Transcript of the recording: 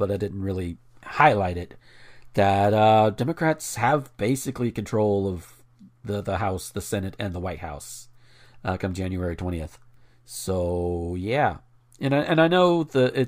but I didn't really highlight it. That uh, Democrats have basically control of the the House, the Senate, and the White House uh, come January twentieth. So yeah, and I, and I know the